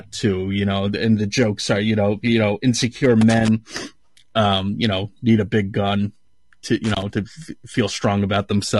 too you know and the jokes are you know you know insecure men um, you know need a big gun to you know to f- feel strong about themselves